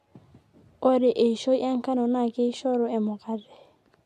ore eishoi enkano naa keishoru emukate